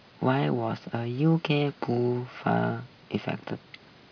why was a U K poll firm effect